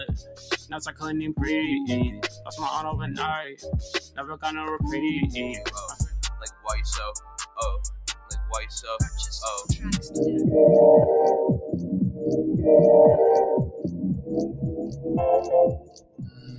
wood, now I couldn't even breathe. Lost my aunt overnight, never gonna repeat. like why you so? Oh, like why you so? Oh. yeah,